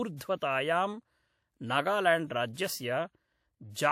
ऊर्ध्वतायां नागाल्याण्ड्राज्यस्य